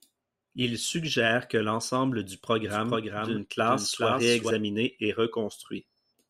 Il suggère que l'ensemble du programme d'une classe soit réexaminé et reconstruit.